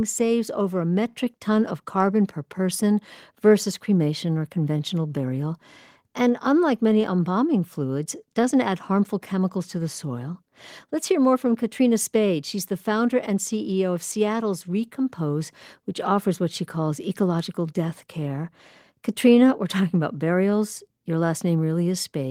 saves over a metric ton of carbon per person versus cremation or conventional burial. And unlike many embalming fluids, doesn't add harmful chemicals to the soil. Let's hear more from Katrina Spade. She's the founder and CEO of Seattle's Recompose, which offers what she calls ecological death care. Katrina, we're talking about burials. Your last name really is Spade.